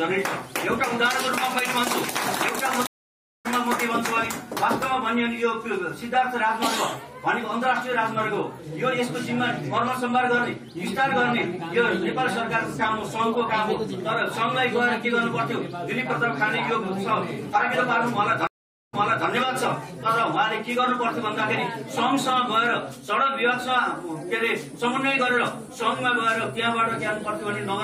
जरुरी छ एउटा उदाहरणको रूपमा मैले भन्छु एउटा मात्रै रूपमा म के भन्छु अनि वास्तवमा भन्यो भने यो सिद्धार्थ राजमार्ग भनेको अन्तर्राष्ट्रिय राजमार्ग हो यो यसको जिम्मा कर्मसम्भार गर्ने विस्तार गर्ने यो नेपाल सरकारको काम हो सङ्घको काम हो तर सङ्घलाई गएर के गर्नु पर्थ्यो दिलीप प्रताप खाने यो छ पार्किलो पार्नु उहाँलाई धन्यवाद छ तर उहाँले के गर्नु पर्थ्यो भन्दाखेरि सङ्घसँग गएर सडक विभागसँग के अरे समन्वय गरेर सङ्घमा गएर त्यहाँबाट जानु पर्थ्यो भने